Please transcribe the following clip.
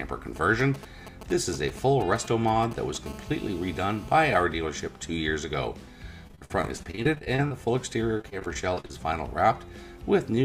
camper conversion, this is a full resto mod that was completely redone by our dealership two years ago. The front is painted and the full exterior camper shell is vinyl wrapped with new